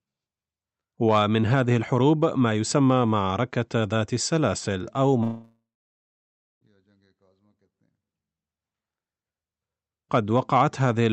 ومن هذه الحروب ما يسمى معركة ذات السلاسل أو قد وقعت هذه